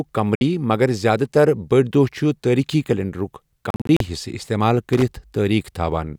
قمری مگر زِیٛادٕ تر بٔڑۍ دۄہ چھِ تٲریٖخی کیلنڈرُک قمری حصہٕ اِستعمال کٔرِتھ تٲریٖخ تھاوان۔